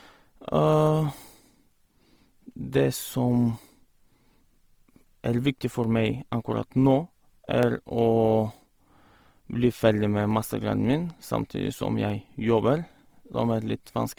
Og det som er viktig for meg akkurat nå, er å bli ferdig med mastergraden min, samtidig som jeg jobber, som er litt vanskelig.